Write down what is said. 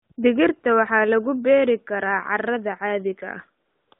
Digirta waxaa lagu beeri karaa carrada caadiga ah.